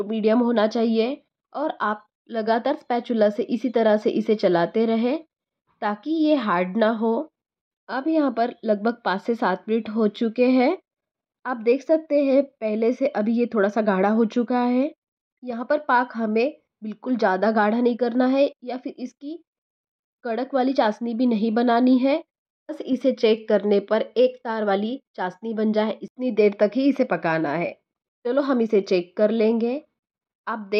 to medium होना चाहिए और आप लगातार स्पैचुला से इसी तरह से इसे चलाते रहें ताकि ये हार्ड ना हो अब यहाँ पर लगभग पाँच से सात मिनट हो चुके हैं आप देख सकते हैं पहले से अभी ये थोड़ा सा गाढ़ा हो चुका है यहाँ पर पाक हमें बिल्कुल ज़्यादा गाढ़ा नहीं करना है या फिर इसकी कड़क वाली चाशनी भी नहीं बनानी है बस इसे चेक करने पर एक तार वाली चाशनी बन जाए इतनी देर तक ही इसे पकाना है चलो हम इसे चेक कर लेंगे आप